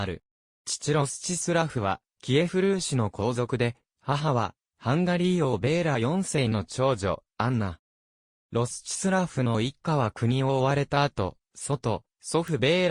ある。父ロスチスラフは、キエフルーシの皇族で、母は、ハンガリー王ベーラ4世の長女、アンナ。ロスチスラフの一家は国を追われた後、外、祖父ベー